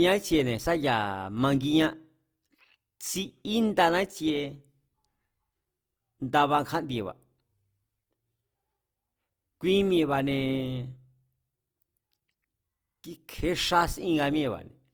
ítsiene̱ sá ya̱ magíñá, tsííndana ítsie ndaba kjándieba̱, kui mi̱e̱ba̱ne̱, íkje̱é xá sían míée̱ba̱ne̱,